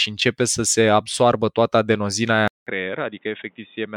începe să se absoarbă toată adenozina aia în creier, adică efectiv să e